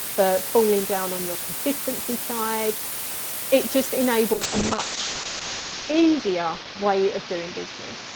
for falling down on your consistency side it just enables a much easier way of doing business